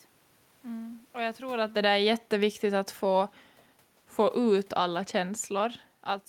Mm. Och jag tror att det där är jätteviktigt att få, få ut alla känslor. Alltså